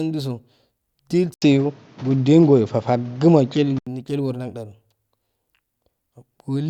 annanjiso jilseyo go jain goyo fafagma chel chelwojo nan fajo